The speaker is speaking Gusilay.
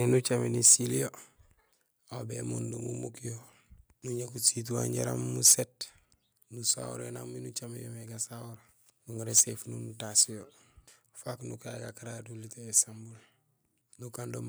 néni ucaméén ésiilyo, aw bémundum umuk yo, nuñak usiit wawu jaraam uséét, nusahor yo nang miin ucaméén yo mé gasahor, nuŋaar éséfuno nutaas yo, ufaak nukan yo gakarari nuliltéén yo sambul, nukaan do